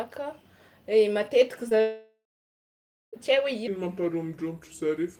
e matetika tsy hay hoe ino mamparômotrômotro zareo